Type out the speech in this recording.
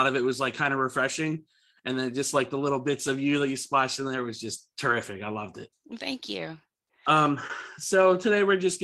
of it was like kind of refreshing and then just like the little bits of you that you splashed in there was just terrific. I loved it. Thank you. Um, so today we're just